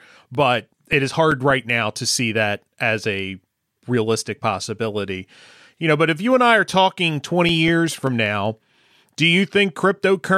but it is hard right now to see that as a realistic possibility. You know, but if you and I are talking 20 years from now, do you think